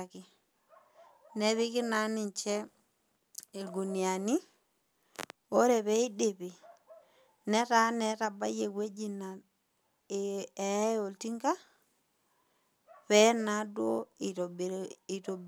nepiki na ninche irguniani ore peidipi netaa etabayie ewoi na keyai oltinga pelo na